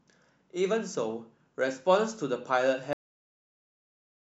even so response to the pilot has